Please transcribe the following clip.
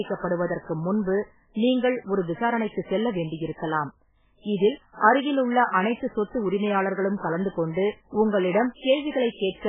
அங்கீகரிக்கப்படுவதற்கு முன்பு நீங்கள் ஒரு விசாரணைக்குச் செல்ல வேண்டியிருக்கலாம், இதில் அருகிலுள்ள அனைத்து சொத்து உரிமையாளர்களும் கலந்து கொண்டு உங்களிடம் கேள்விகளைக் கேட்க